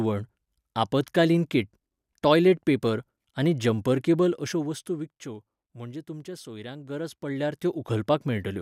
पुरवण, आपत्कालीन kit, toilet paper, आनी जंपर केबल अशो वस्तू विकच्यो, म्हणजे तुमच्या सोयऱ्यांक गरज पडल्यार त्यो उखलपाक मेळटल्यो.